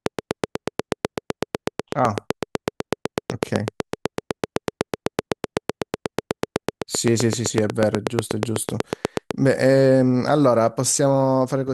Ah, ok. Sì, sì, sì, sì, è vero, è giusto, è giusto. Beh, ehm, allora possiamo fare